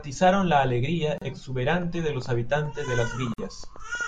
enfatizaron la alegría exuberante de los habitantes de las villas.